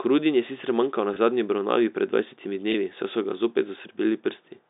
Fahrudin je sicer manjkal na zadnji obravnavi pred dvanajstimi dnevi, saj so ga zopet zasrbeli prsti.